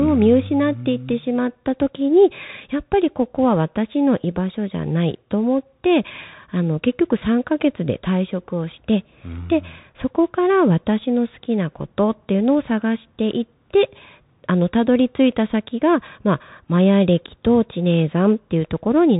分を見失っていってしまった時にやっぱりここは私の居場所じゃないと思ってあの結局3ヶ月で退職をして、でそこから私の好きなことっていうのを探していってあのたどり着いた先が、まあ、マヤ暦と知名山っていうところに